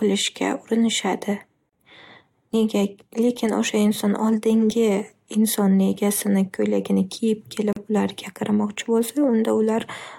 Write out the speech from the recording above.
qilishga urinishadi. Nega-lekin osha inson oldingi insonni, egasini ko'ylagini kiyib kelib ularga qaramoqchi bo'lsa, unda ular